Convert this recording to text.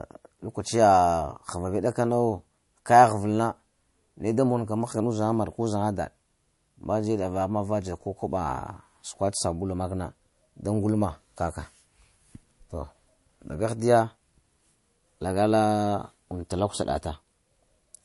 lokaciya həva be ɗakana wo, kayagh vəl na ne da mon ka mahgan uzana maɗ ko uzaŋa daɗ mba dzeɗe vagh ma ava dza ko koɓaa səkwa t’ sabula na da ngulma ka kah, to da gagh diya lagalaa und tal kusaɗata